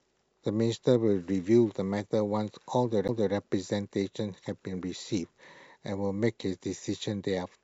the minister will review the matter once all the representations have been received and will make his decisions thereafter